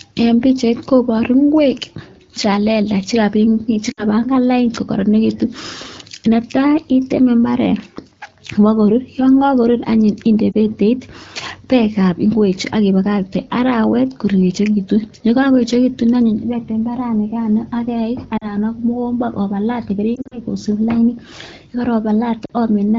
Eng pichait koboru kwek cha lelach che kabanga lain kokororonitu Netai iteme mbaret yobo korur yon ka korur anyun inde beteik beek ab kwechu ak ibalakte arawet korejekitu ye kakoejekitu anyun ibitem imbare ak eik anan mokombo obalate keringoik kosub lain yekarabalote ominate